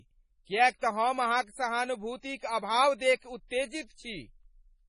किएक तँ हम अहाँक सहानुभूतिक अभाव देखि उत्तेजित छी।